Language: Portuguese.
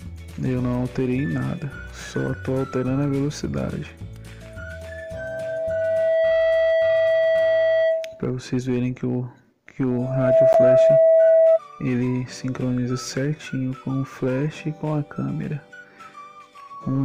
Eu não alterei nada, só estou alterando a velocidade. Para vocês verem que o, que o rádio flash ele sincroniza certinho com o flash e com a câmera. 1